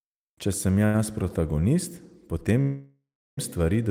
Če sem jaz protagonist, potem stvari